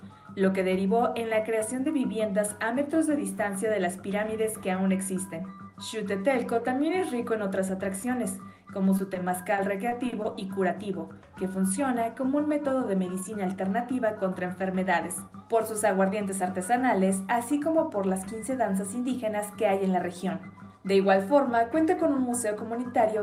lo que derivó en la creación de viviendas a metros de distancia de las pirámides que aún existen. Xutetelco también es rico en otras atracciones, como su temazcal recreativo y curativo, que funciona como un método de medicina alternativa contra enfermedades, por sus aguardientes artesanales, así como por las 15 danzas indígenas que hay en la región. De igual forma, cuenta con un museo comunitario